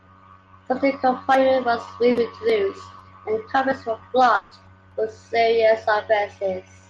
Solitary confinement was re-introduced, and convicts were flogged for serious offences.